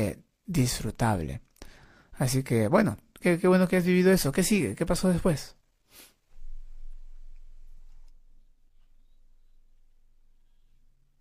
disfrutable. Así que, bueno, qué, qué bueno que has vivido eso. ¿Qué sigue? ¿Qué pasó después?